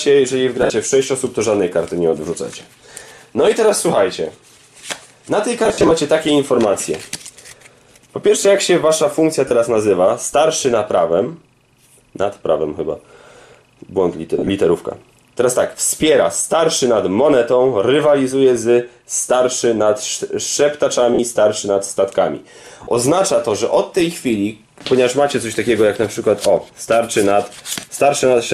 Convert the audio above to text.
jeżeli gracie w 6 osób, to żadnej karty nie odrzucacie. No i teraz słuchajcie, na tej karcie macie takie informacje. Po pierwsze, jak się wasza funkcja teraz nazywa? Starszy na prawem. Nad prawem chyba. Błąd liter, literówka. Teraz tak, wspiera starszy nad monetą, rywalizuje z starszy nad szeptaczami, starszy nad statkami. Oznacza to, że od tej chwili, ponieważ macie coś takiego jak na przykład, o, starszy nad, starszy nad